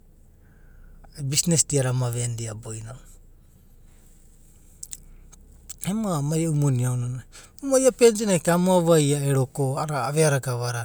business da iada ama venidia oroinana ema mai e’u moni aonanai. Ama mai ia PNG nai ka ama vavai’a ko a’adada avea da gava dada,